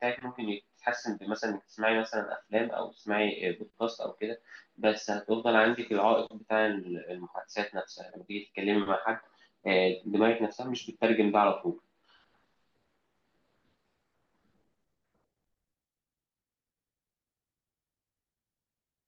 بتاعك ممكن يتحسن بمثلا انك تسمعي مثلا افلام او تسمعي بودكاست او كده بس هتفضل عندك العائق بتاع المحادثات نفسها لما تيجي تتكلمي مع حد آه، دماغك نفسها مش بتترجم ده على طول